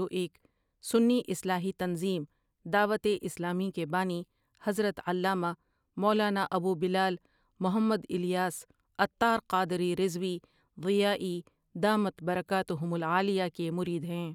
جو ایک سنی اصلاحی تنظیم دعوت اسلامی کے بانی حضرت علامه مولانا ابوبلال محمد الیاس عطار قادری رضوي ضيائي دامت برڪاتهم العاليه کے مرید ہیں ۔